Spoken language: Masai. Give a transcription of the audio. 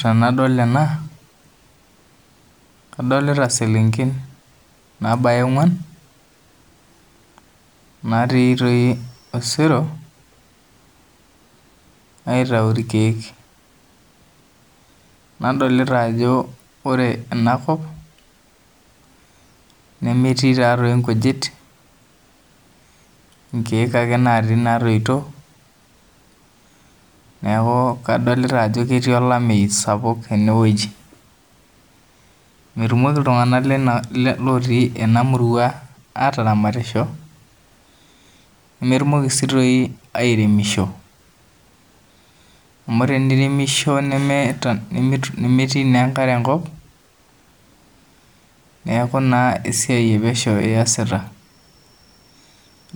tenadol ena, adolita selenken nabaya ong'uan, natii toi osero, aitau irkeek. Nadolita ajo ore enakop, nemetii tatoi nkujit, inkeek ake natii natoito. Neeku kadolita ajo ketii olameyu sapuk enewueji. Metumoki iltung'anak lotii enamurua ataramatisho, nemetumoki si toi airemisho. Amu teniremisho nemetii naa enkare enkop, neeku naa esiai epesho iyasita.